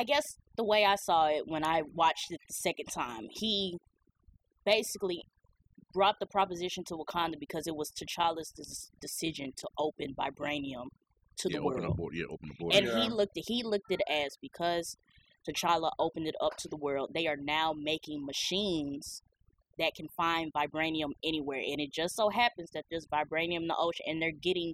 guess the way I saw it when I watched it the second time, he basically brought the proposition to Wakanda because it was T'Challa's des- decision to open vibranium to yeah, the open world. The board. Yeah, open the board. And yeah. he looked at, he looked at it as because T'Challa opened it up to the world, they are now making machines that can find vibranium anywhere. And it just so happens that there's vibranium in the ocean and they're getting